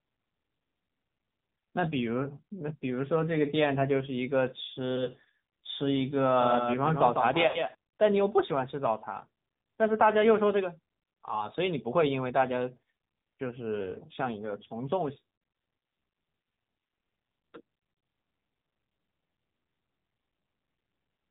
那比如，那比如说这个店，它就是一个吃吃一个，比方早茶店，但你又不喜欢吃早茶，但是大家又说这个啊，所以你不会因为大家就是像一个从众心